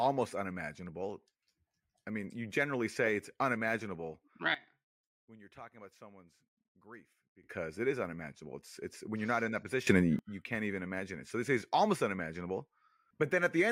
almost unimaginable. I mean, you generally say it's unimaginable, right? When you're talking about someone's grief, because it is unimaginable. It's it's when you're not in that position and you, you can't even imagine it. So this is almost unimaginable, but then at the end